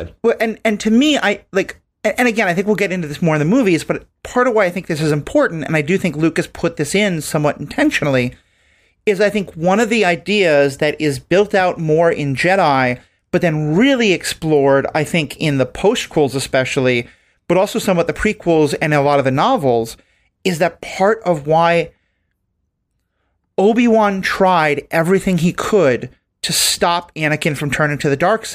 to, and and to me, I like and, again, I think we'll get into this more in the movies, but part of why I think this is important, and I do think Lucas put this in somewhat intentionally, is I think one of the ideas that is built out more in Jedi, but then really explored, I think, in the postquels especially, but also somewhat the prequels and a lot of the novels, is that part of why Obi Wan tried everything he could to stop Anakin from turning to the dark